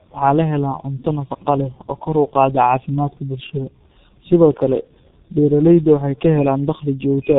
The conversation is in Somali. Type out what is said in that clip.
waxaa la helaa cunto nafaqo leh oo kor u qaadda caafimaadka bulshada. Sidoo kale, beeralayda waxay ka helaan dakhli joogto